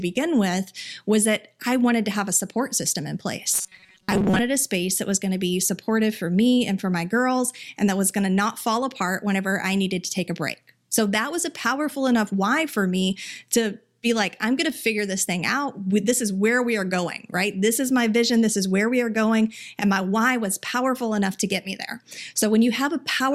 begin with was that I wanted to have a support system in place. I wanted a space that was going to be supportive for me and for my girls and that was going to not fall apart whenever I needed to take a break. So that was a powerful enough why for me to be like, I'm going to figure this thing out. This is where we are going, right? This is my vision. This is where we are going. And my why was powerful enough to get me there. So when you have a powerful